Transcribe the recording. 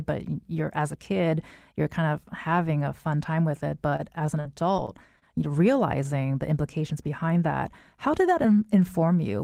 but you're as a kid you're kind of having a fun time with it but as an adult you're realizing the implications behind that how did that in- inform you